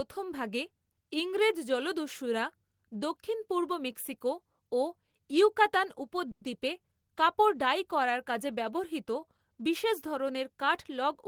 প্রথমভাগে ইংরেজ জলদস্যুরা দক্ষিণ পূর্ব মেক্সিকো ও ইয়ুকাতান উপদ্বীপে কাপড় ডাই করার কাজে ব্যবহৃত বিশেষ ধরনের কাঠ লগউড